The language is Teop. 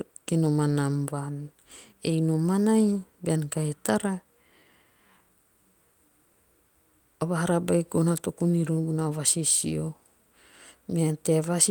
kinom anam vaan. Ei nomanae. bean kahi tara a vahara beiko na toku ni rori bonaa vasisio. Mea tea vasisio